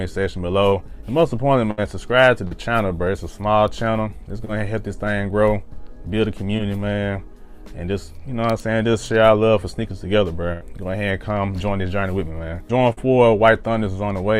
section below. And most importantly, man, subscribe to the channel, bro. It's a small channel. It's going to help this thing grow, build a community, man. And just, you know what I'm saying, just share our love for sneakers together, bro. Go ahead and come join this journey with me, man. Jordan 4 White Thunders is on the way.